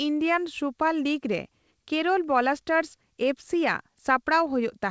Indian super league ᱨᱮ Kerala Blasters FC ᱟᱜ ᱥᱟᱯᱲᱟᱣ ᱦᱳᱭᱳᱜ